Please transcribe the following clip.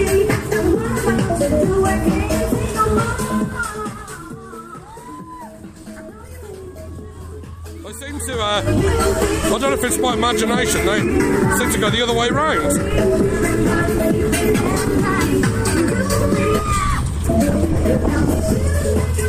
They seem to, uh, I don't know if it's my imagination, they seem to go the other way round.